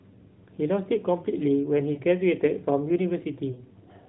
he lost it completely when he graduated from university